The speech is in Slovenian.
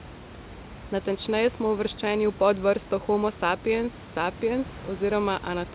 Natančneje smo uvrščeni v podvrsto homo sapiens sapiens oziroma